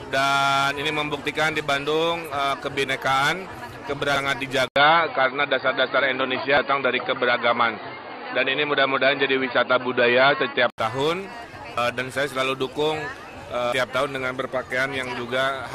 Dan ini membuktikan di Bandung uh, kebinekaan, keberagaman sangat dijaga karena dasar-dasar Indonesia datang dari keberagaman. Dan ini mudah-mudahan jadi wisata budaya setiap tahun. Uh, dan saya selalu dukung Eh, setiap tahun dengan berpakaian yang juga